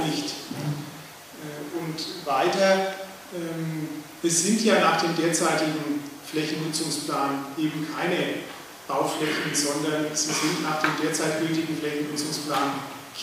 nicht. Äh, und weiter, ähm, es sind ja nach dem derzeitigen Flächennutzungsplan eben keine Bauflächen, sondern sie sind nach dem derzeit gültigen Flächennutzungsplan